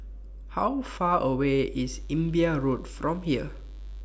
How Far away IS Imbiah Road from here